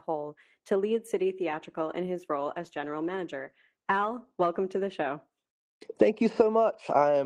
whole to lead City Theatrical in his role as general manager. Al, welcome to the show. Thank you so much. I am